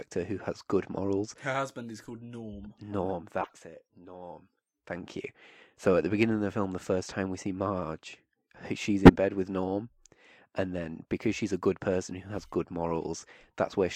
character who has good morals. Her husband is called Norm. Norm, that's it. Norm. Thank you. So at the beginning of the film, the first time we see Marge, she's in bed with Norm, and then because she's a good person who has good morals, that's where